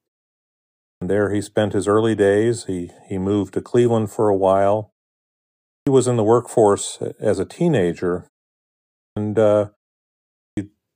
there he spent his early days. He he moved to Cleveland for a while, was in the workforce as a teenager and uh, really